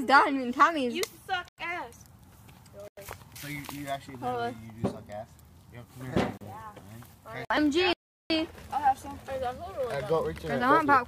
done. Tommy's. You suck ass. So you, you actually you do suck ass. Yo, come here. Yeah. MG. I'll have some. I will have I want popcorn.